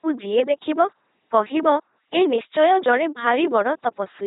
ଯିଏ ଦେଖିବ, କହିବ ଏ ନିଶ୍ଚୟ ଜଣେ ଭାରି ବଡ଼ ତପସ୍ଵୀ ।